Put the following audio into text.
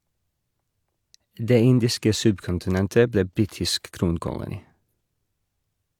Det indiske subkontinentet ble britisk kronkoloni.